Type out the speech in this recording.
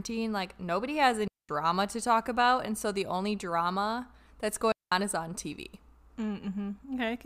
like nobody has any drama to talk about. And so the only drama that's going on is on TV. Mm-hmm. Okay, I can